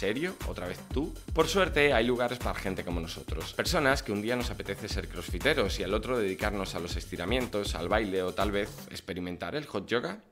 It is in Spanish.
serio? ¿Otra vez tú? Por suerte, hay lugares para gente como nosotros. Personas que un día nos apetece ser crossfiteros y al otro dedicarnos a los estiramientos, al baile o tal vez experimentar el hot yoga.